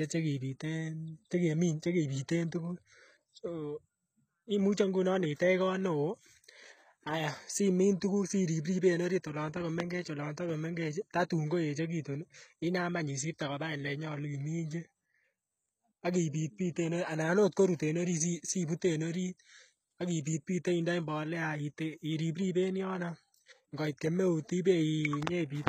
che kibiten che keminen tuguk so imuche ngunon itej koot be oo ayai simin tuguk ak iribribee en orit olon Togo menget tatun ko echegitun inam any isipte kobaa elee nyoluu imuji ak ipitpite en orit anan not korut en orit si bute en orit ak ipitpite indoi mbolea iripripe en yono ngoit kemeut ibee inyon